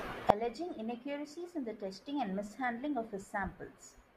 alleging inaccuracies in the testing and mishandling of his samples.